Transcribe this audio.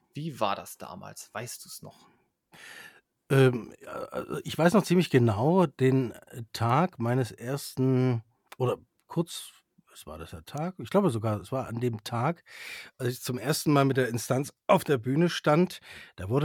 Wie war das damals? Weißt du es noch? Ähm, also ich weiß noch ziemlich genau den Tag meines ersten oder kurz was war das der Tag? Ich glaube sogar, es war an dem Tag, als ich zum ersten Mal mit der Instanz auf der Bühne stand. Da wurde